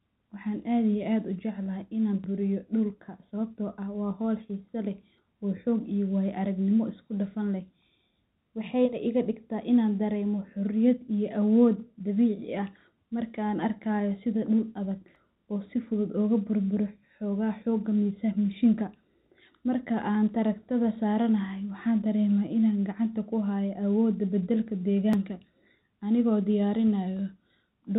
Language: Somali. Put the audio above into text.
Waxaan aad iyo aad u jeclahay in aan burburiyo dhulka sababtoo ah waa hawl xiiso leh oo xoog iyo waayo-aragnimo isku dhafan leh, waxayna iga dhigtaa in aan dareemo xurriyad iyo awood dabiici ah marka aan arkayo sida dhul adag uu si fudud ugu burburo xoogga mishiinka. Marka aan taraktada saaranahay, waxaan dareemaa in aan gacanta ku hayo awoodda beddelka deegaanka, anigoo diyaarinaya